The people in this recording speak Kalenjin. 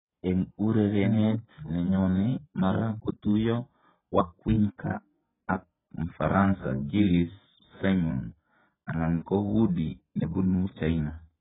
En urerenet nenyone mara kotuyo wawrinka ak mfaransa Giles Simon anan ko Wudi nebunu China .